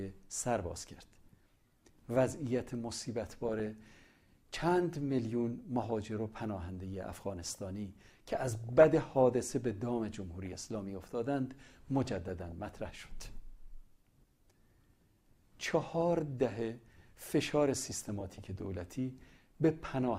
سر باز کرد وضعیت مصیبت باره چند میلیون مهاجر و پناهنده افغانستانی که از بد حادثه به دام جمهوری اسلامی افتادند مجددا مطرح شد چهار دهه فشار سیستماتیک دولتی به پناهندگان